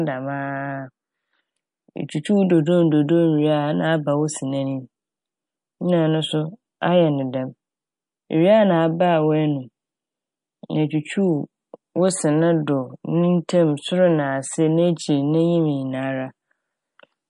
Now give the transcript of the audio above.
damaa. Itwuwtwuuw wo dodoo dodoo mu wie a na aba wo se n'enyim na ɔno so ayɛ ne dɛm. Ewie a na abaa w'enum', etwutwuw wo se ne do, ne ntam', sor na ase, n'ekyir, n'enyim nyinara.